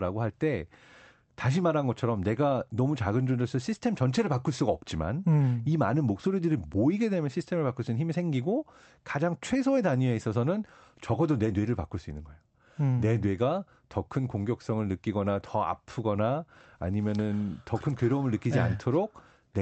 할 때 다시 말한 것처럼 내가 너무 작은 줄재로서 시스템 전체를 바꿀 수가 없지만 음. 이 많은 목소리들이 모이게 되면 시스템을 바꿀 수 있는 힘이 생기고 가장 최소의 단위에 있어서는 적어도 내 뇌를 바꿀 수 있는 거예요. 음. 내 뇌가 더 큰 공격성을 느끼거나 더 아프거나 아니면은 더 큰 괴로움을 느끼지 네. 않도록